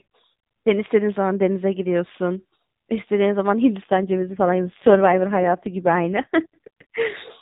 Deniz istediğin zaman denize giriyorsun. İstediğin zaman Hindistan cevizi falan gibi. Survivor hayatı gibi aynı.